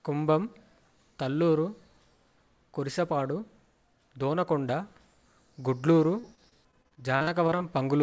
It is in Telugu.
కుంభం తల్లూరు కురిసపాడు దోనకొండ గుడ్లూరు జానకవరం పంగులూరు